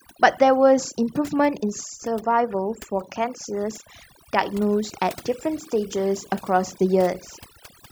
but there was improvement in survival for cancers diagnosed at different stages across the years